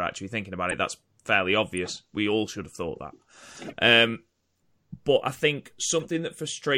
actually thinking about it, that's fairly obvious. We all should have thought that. Um, but I think something that frustrated